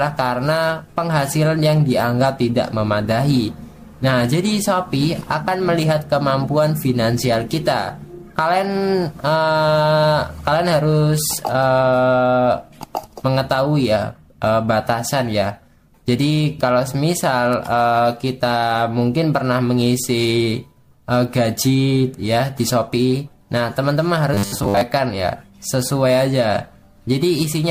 adalah karena penghasilan yang dianggap tidak memadahi. Nah, jadi Shopee akan melihat kemampuan finansial kita. Kalian uh, kalian harus uh, mengetahui ya uh, batasan ya. Jadi kalau semisal uh, kita mungkin pernah mengisi uh, gaji ya di Shopee. Nah, teman-teman harus sesuaikan ya. Sesuai aja. Jadi isinya